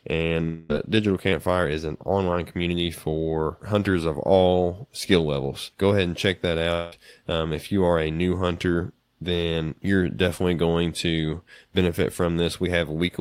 And the Digital Campfire is an online community for hunters of all skill levels. Go ahead and check that out. Um, if you are a new hunter, then you're definitely going to benefit from this. We have weekly